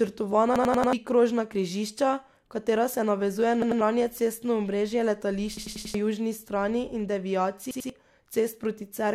Načrtovana so tri krožna križišča, v katera se navezuje notranje cestno omrežje letališča na južni strani in deviaciji cest proti